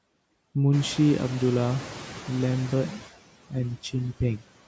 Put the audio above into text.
Munshi Abdullah Lambert and Chin Peng